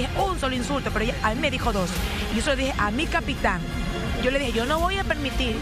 dije un solo insulto, pero a mí me dijo dos. Y yo solo dije a mi capitán, yo le dije, yo no voy a permitir